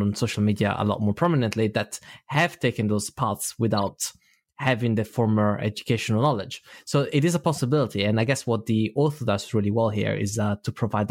on social media a lot more prominently that have taken those paths without having the former educational knowledge. So it is a possibility. And I guess what the author does really well here is uh, to provide